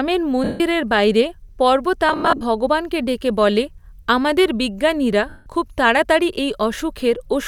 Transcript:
গ্রামের মন্দিরের বাইরে পর্বতাম্মা ভগবানকে ডেকে বলে, আমাদের বিজ্ঞানীরা খুব তাড়াতাড়ি এই অসুখের ওষুধ